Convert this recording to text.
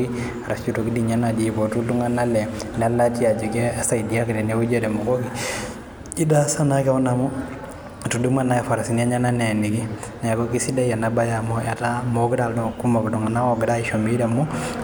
ashu aitumia ltunganak lelatia ajoki esaidiaki tenewueji eremokoki etudunua farasini enyenak neeniki